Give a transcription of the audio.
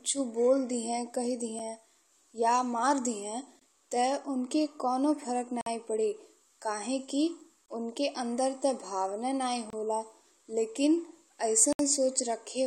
कुछुँ बोली दिए कहि दिए या मार दिए ते ओनके कउनो फरक नाहीं पड़ी काहे कि ओनके अंदर ते भावना नाहीं होला, लेकिन अइसन सोच रखे